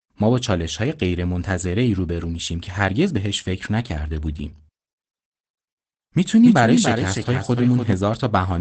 ما با چالش های غیر منتظره ای روبرو میشیم که هرگز بهش فکر نکرده بودیم. میتونیم برای شکست های خودمون هزار تا بهانه